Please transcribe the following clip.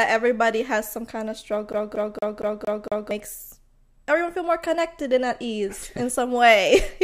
that everybody has some kind of struggle makes everyone feel more connected and at ease in some way,